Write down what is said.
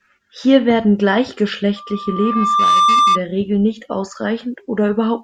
Hier werden gleichgeschlechtliche Lebensweisen in der Regel nicht ausreichend oder überhaupt